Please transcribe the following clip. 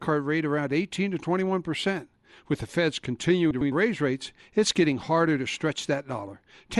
card rate around 18 to 21 percent. With the feds continuing to raise rates, it's getting harder to stretch that dollar.